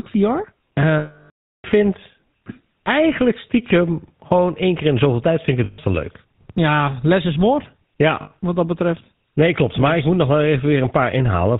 leuk, VR? Um, ehm, vind eigenlijk stiekem gewoon één keer in zoveel tijd vind ik het best wel leuk. Ja, less is more. Ja. Wat dat betreft. Nee, klopt. Maar dus- ik moet nog wel even weer een paar inhalen